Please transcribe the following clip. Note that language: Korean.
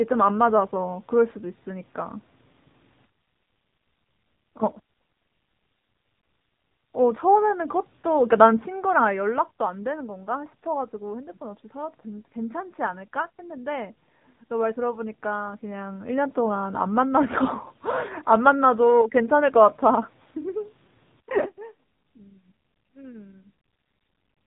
좀 안 맞아서 그럴 수도 있으니까. 어. 어, 처음에는 그것도, 그니까 난 친구랑 아예 연락도 안 되는 건가 싶어가지고 핸드폰 없이 살아도 된- 괜찮지 않을까? 했는데, 너 말 들어보니까 그냥 1년 동안 안 만나서, 안 만나도 괜찮을 것 같아. 음, 음,